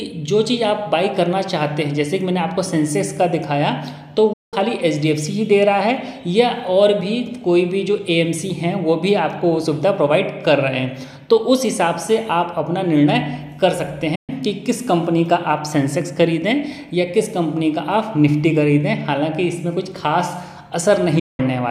जो चीज़ आप बाई करना चाहते हैं जैसे कि मैंने आपको सेंसेक्स का दिखाया तो वो खाली एच ही दे रहा है या और भी कोई भी जो ए हैं वो भी आपको वो सुविधा प्रोवाइड कर रहे हैं तो उस हिसाब से आप अपना निर्णय कर सकते कि किस कंपनी का आप सेंसेक्स खरीदें या किस कंपनी का आप निफ्टी खरीदें हालांकि इसमें कुछ खास असर नहीं पड़ने